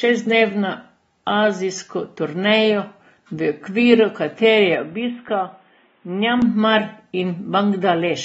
šestdnevno azijsko turnejo, v okviru katere je obiskal Mjanmar in Bangladeš.